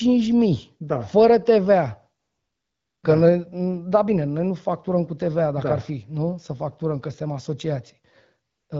5.000, da. fără TVA. Că da. Noi, da, bine, noi nu facturăm cu TVA, dacă da. ar fi, nu? Să facturăm, că suntem asociații.